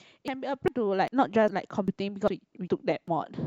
it can be applied to like not just like computing because we we took that mod